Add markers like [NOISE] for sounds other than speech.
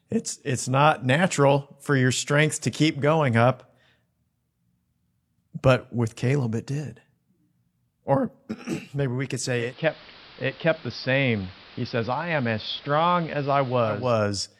it's it's not natural for your strength to keep going up. But with Caleb it did. Or [CLEARS THROAT] maybe we could say it it kept it kept the same. He says, "I am as strong as I was